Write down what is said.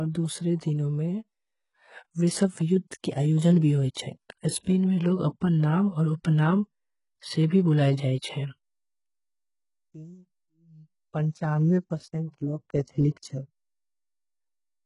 दुसर दिन में विश्व। युद्व के आयोजन होय छे स्पेन में लोग अपन। नाम आऊ उपनाम से भी बुलाए जाए छे।